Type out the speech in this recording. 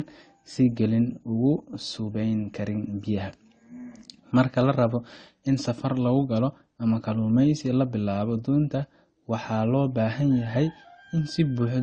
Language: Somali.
si sahlan ugu sabbayn karin biyaha. Marka la rabo in safar lagu galo ama kalluumeysi la bilaabo, doonta waxaa loo baahan yahay in si buuxda